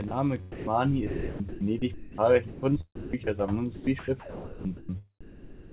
Name Grimani ist in Venedig mit zahlreichen Kunst- und Büchersammlungen sowie Stiftungen verbunden.